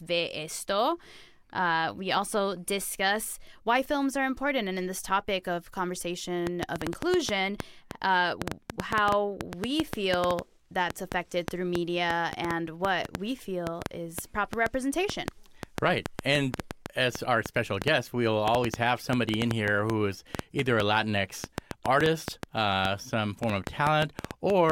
Ve Esto. Uh, we also discuss why films are important, and in this topic of conversation of inclusion, uh, how we feel that's affected through media and what we feel is proper representation. Right. And as our special guest, we'll always have somebody in here who is either a Latinx artist, uh, some form of talent, or